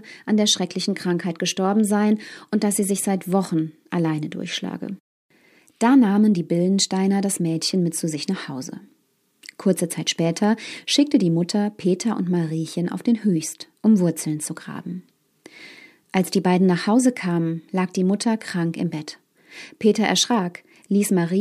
an der schrecklichen Krankheit gestorben seien und dass sie sich seit Wochen alleine durchschlage. Da nahmen die Billensteiner das Mädchen mit zu sich nach Hause. Kurze Zeit später schickte die Mutter Peter und Mariechen auf den Höchst, um Wurzeln zu graben. Als die beiden nach Hause kamen, lag die Mutter krank im Bett. Peter erschrak, ließ Mariechen